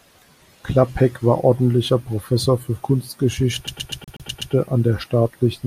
Klapheck war ordentlicher Professor für Kunstgeschichte an der Staatlichen